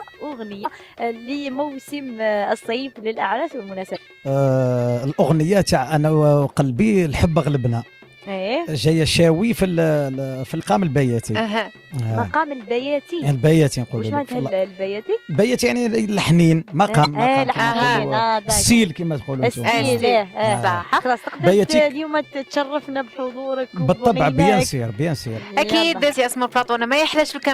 اغنيه لموسم الصيف للاعراس والمناسبات آه الاغنيه تاع انا وقلبي الحب غلبنا ايه جايه شاوي في في المقام البياتي اها آه. مقام البياتي يعني البياتي نقول واش معناتها البياتي؟ البياتي يعني الحنين مقام إيه. مقام إيه، آه. مقام آه. السيل كما تقولوا انتم السيل اه, إيه، آه. صح خلاص تقدر اليوم تشرفنا بحضورك بالطبع بيان سير بيان سير اكيد زميلتي اسماء البلاطونه ما يحلاش كان